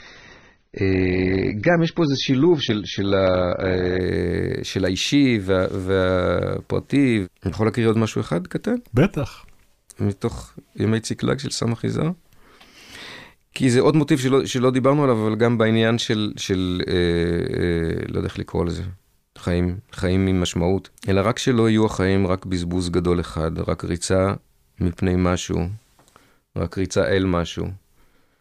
אה, גם יש פה איזה שילוב של, של, ה, אה, של האישי וה, והפרטי. אני יכול להקריא עוד משהו אחד קטן? בטח. מתוך ימי ציקלג של סמך יזהר? כי זה עוד מוטיב שלא, שלא דיברנו עליו, אבל גם בעניין של, של אה, אה, לא יודע איך לקרוא לזה, חיים, חיים עם משמעות. אלא רק שלא יהיו החיים רק בזבוז גדול אחד, רק ריצה מפני משהו, והקריצה אל משהו,